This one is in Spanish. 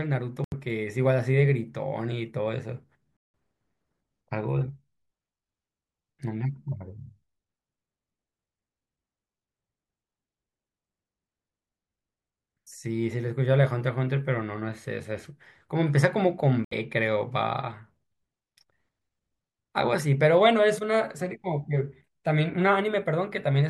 al Naruto porque es igual así de gritón y todo eso. Algo, de- no me acuerdo. Sí, sí lo he escuchado de Hunter x Hunter, pero no, no es esa. Es como empieza como con B, creo, va. Algo así, pero bueno, es una serie como que también, un anime, perdón, que también